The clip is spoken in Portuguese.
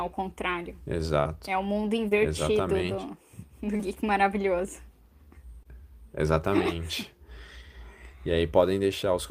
Ao contrário. Exato. É o mundo invertido Exatamente. do, do Geek Maravilhoso. Exatamente. e aí podem deixar os